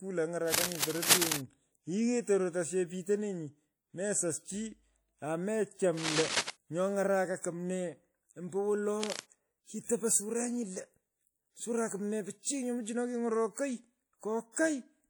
aa ng’arakany pororyeng’u. Vighoi tororot asiyech pitonenyi. mesas chi ame cham lo nyo ng’arakan kumnee ombowolo kitopo surenyi lo. sura kumnee pichiy nyo michinoy keny’orokoi. kokai